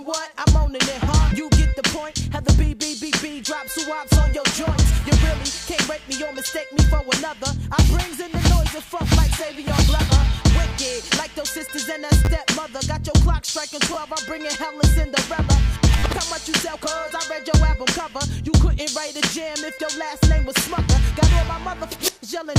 what? I'm owning it, huh? You get the point? Have the BBBB drop suaps on your joints. You really can't break me or mistake me for another. I brings in the noise of fuck like Savion Glover. Wicked, like those sisters and her stepmother. Got your clock striking 12, I'm bringing hella Cinderella. How much you sell, cuz I read your album cover. You couldn't write a jam if your last name was Smucker. Got all my motherfuckers yelling